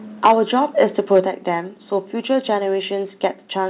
our job is to protect them so future generations get the chance